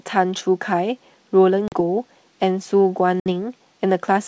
Tan Choo Kai Roland Goh and Su Guaning in the class